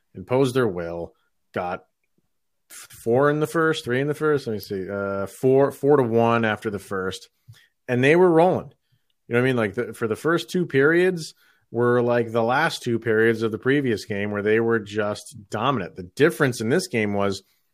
imposed their will, got four in the first, three in the first. Let me see, uh, four four to one after the first and they were rolling. You know what I mean? Like the, for the first two periods were like the last two periods of the previous game where they were just dominant. The difference in this game was